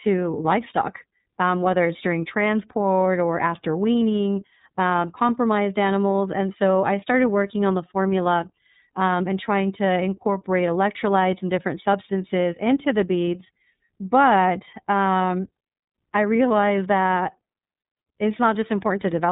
to livestock, um, whether it's during transport or after weaning, um, compromised animals. And so I started working on the formula um, and trying to incorporate electrolytes and different substances into the beads but um, I realized that it's not just important to develop